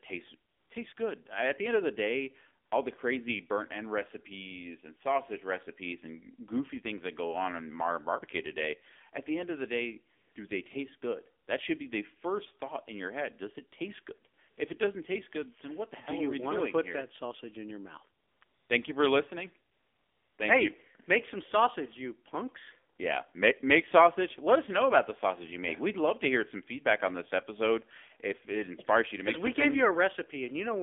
tastes tastes good. At the end of the day, all the crazy burnt end recipes and sausage recipes and goofy things that go on in modern barbecue today, at the end of the day, do they taste good? That should be the first thought in your head. Does it taste good? If it doesn't taste good, then what the hell Do you are we want doing to put that sausage in your mouth? Thank you for listening. Thank hey, you. make some sausage, you punks. Yeah, make, make sausage. Let us know about the sausage you make. Yeah. We'd love to hear some feedback on this episode if it inspires you to make. Because we gave you a recipe, and you know